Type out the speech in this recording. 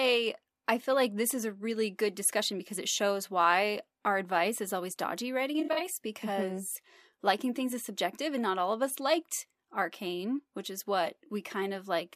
say I feel like this is a really good discussion because it shows why our advice is always dodgy writing advice mm-hmm. because mm-hmm. liking things is subjective and not all of us liked Arcane, which is what we kind of like